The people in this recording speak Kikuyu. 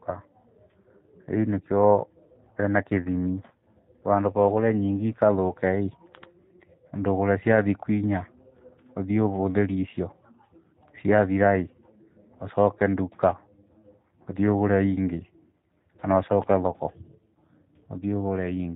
rĩũ nĩkĩo hena kĩthimi handũ ha ũgũre nyingĩ ikathũke, ndũgũre cia thukũ inya ũthii ũhũthĩre icio ciathiraĩ ,ũcoke nduka ũthiiũgũre ingĩ kana ũcoke thoko ũthii ũgũre ingĩ.